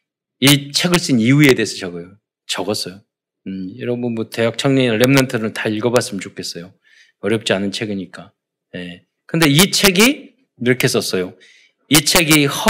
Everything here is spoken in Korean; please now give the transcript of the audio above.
이 책을 쓴 이유에 대해서 적어요. 적었어요. 음, 여러분 뭐 대학 청년이나 랩런트를 다 읽어봤으면 좋겠어요. 어렵지 않은 책이니까. 예. 근데 이 책이 이렇게 썼어요. 이 책이